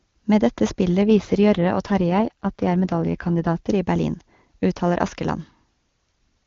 Med dette spillet viser Jørre og Tarjei at de er medaljekandidater i Berlin, uttaler Askeland.